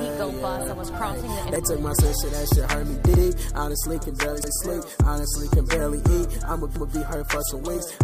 IndyGo bus and was crossing the. They took my sister, that shit hurt me deep. Honestly, can barely sleep. Honestly, can barely eat. I'ma be hurt for some weeks.